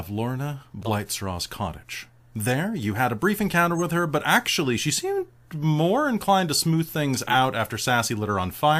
Bavlorna Blightstraw's cottage. There, you had a brief encounter with her, but actually, she seemed more inclined to smooth things out after Sassy lit her on fire,